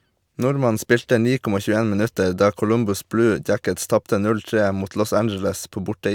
Nordmannen spilte 9.21 minutter da Columbus Blue Jackets tapte 0-3 mot Los Angeles på borteis.